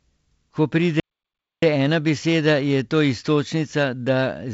Ko pride ena beseda, je to iztočnica, da